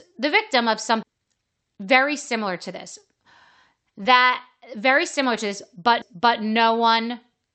the victim of something very similar to this. That very similar to this, but no one